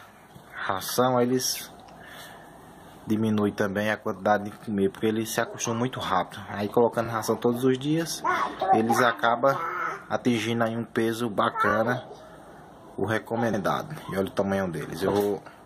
ração, eles diminui também a quantidade de comer, porque eles se acostumam muito rápido. Aí colocando ração todos os dias, eles acabam atingindo aí um peso bacana, o recomendado. E olha o tamanho deles. Eu vou